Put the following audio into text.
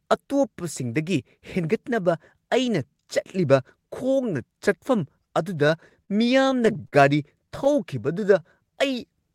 ꯑꯇꯣꯞꯄꯁꯤꯡꯗꯒꯤ ꯍꯦꯟꯒꯠꯅꯕ, ꯑꯩꯅ ꯆꯠꯂꯤꯕ ꯈꯣꯡꯅ ꯆꯠꯐꯝ ꯑꯗꯨꯗ ꯃꯤꯌꯥꯝꯅ ꯒꯥꯔꯤ ꯊꯧꯈꯤꯕꯗꯨꯗ ꯑꯩ